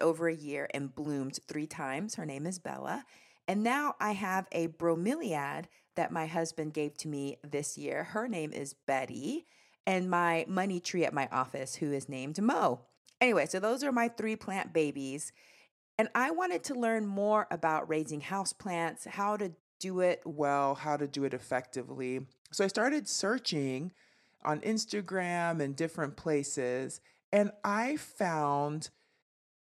over a year and bloomed three times. Her name is Bella. And now I have a bromeliad that my husband gave to me this year. Her name is Betty, and my money tree at my office, who is named Mo. Anyway, so those are my three plant babies. And I wanted to learn more about raising houseplants, how to do it well, how to do it effectively. So I started searching on Instagram and different places. And I found